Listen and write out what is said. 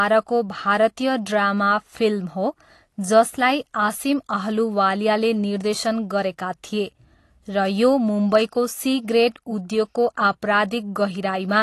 बाह्रको भारतीय drama film हो जसलाई आसिम अहलुवालियाले निर्देशन गरेका थिए र यो मुम्बईको सी ग्रेड उद्योगको आपराधिक गहिराइमा